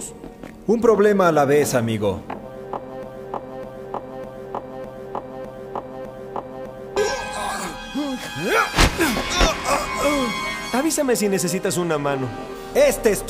Un problema a la vez, amigo. Avísame si necesitas una mano. Este es